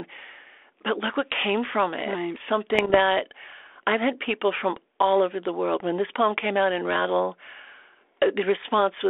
but look what came from it. Right. Something that I've had people from all over the world. When this poem came out in Rattle, uh, the response